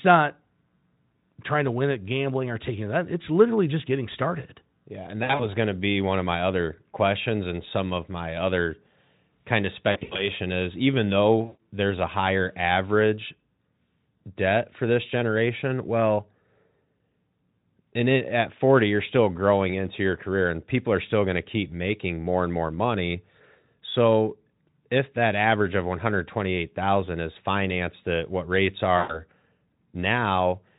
not trying to win at gambling or taking it. It's literally just getting started. Yeah, and that was going to be one of my other questions, and some of my other kind of speculation is even though there's a higher average debt for this generation, well, and it, at 40, you're still growing into your career, and people are still going to keep making more and more money. So, if that average of 128,000 is financed at what rates are now,